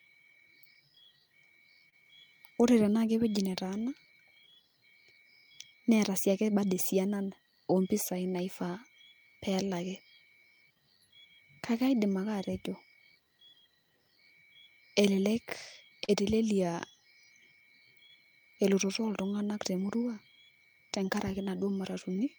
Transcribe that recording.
Ore tenaa kewueji netaana, neeta siake bado esiana ompisai naifaa pelaki. Kake aidim ake atejo, elelek etelelia elototo oltung'anak temurua, tenkaraki naduo matatuni,